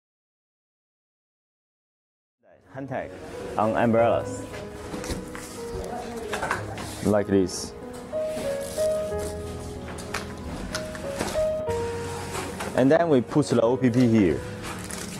we will combine the, we will put the hand tag, hand tag on umbrellas like this. And then we put the OPP here.